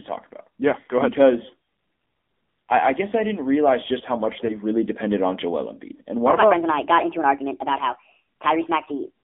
to talk about. Yeah, go ahead. Because I, I guess I didn't realize just how much they really depended on Joel Embiid. And one uh, of my well, friends and I got into an argument about how Tyrese Maxey